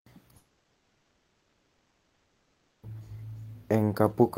eng Kapuka